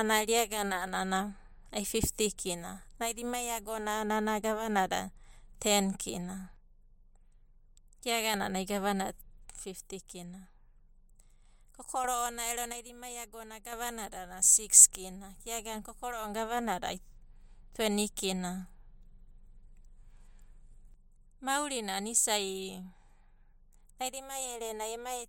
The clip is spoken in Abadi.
ero iagana a'anana ai fifti kina, ema agona a'ana gavnada ten kina, ko ia agana a'anai fifti kina. Kokoro'o na ero naida ema agonai gavana a'ana siks kina, ko iagana kokoro'o na gavanada tueni kina. Maurina a'ana isa'i naida emai erenai, emai